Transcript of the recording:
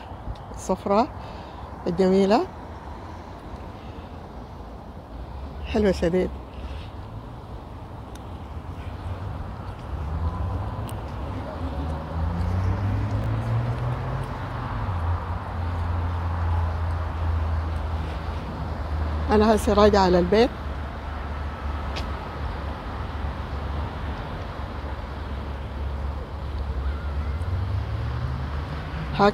الصفراء الجميلة حلوة شديد أنا هسه راجعة على البيت هقطع